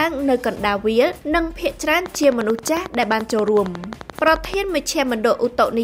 ឡើងនៅកណ្ដាលវាលនិងភ្នាក់ច្រើនជាមនុស្សចាស់ដែលបានចូលរួមប្រធានមជ្ឈមណ្ឌលឧតុនិ